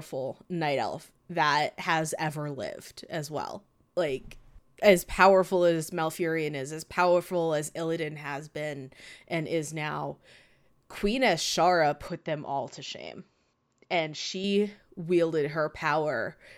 night elf that has ever lived as well like as powerful as Malfurion is, as powerful as Illidan has been and is now, Queen Azshara put them all to shame. And she wielded her power